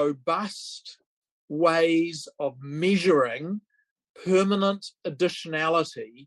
robust ways of measuring permanent additionality